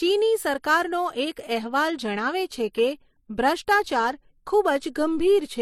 ચીની સરકારનો એક અહેવાલ જણાવે છે કે ભ્રષ્ટાચાર 'ખૂબ જ ગંભીર'